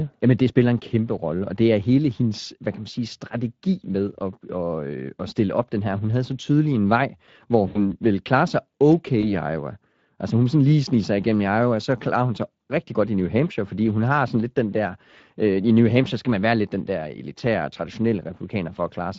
det? Jamen, det spiller en kæmpe rolle, og det er hele hendes, hvad kan man sige, strategi med at, at, øh, at stille op den her. Hun havde så tydelig en vej, hvor hun ville klare sig okay i Iowa, Altså hun sådan lige sniger sig igennem Iowa, og så klarer hun sig rigtig godt i New Hampshire, fordi hun har sådan lidt den der... Øh, I New Hampshire skal man være lidt den der elitære, traditionelle republikaner for at klare sig